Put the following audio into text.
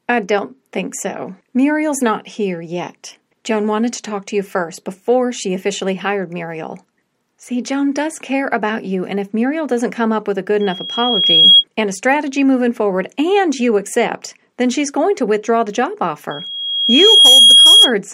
I don't think so. Muriel's not here yet. Joan wanted to talk to you first before she officially hired Muriel. See, Joan does care about you, and if Muriel doesn't come up with a good enough apology and a strategy moving forward and you accept, then she's going to withdraw the job offer. You hold the cards.